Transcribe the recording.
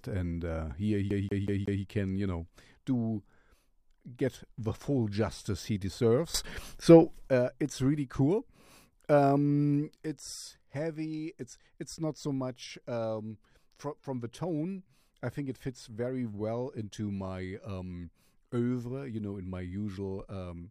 And uh, here he can, you know, do get the full justice he deserves. So uh, it's really cool. Um, it's heavy. It's it's not so much um, fr- from the tone I think it fits very well into my um, oeuvre, you know, in my usual um, things. It's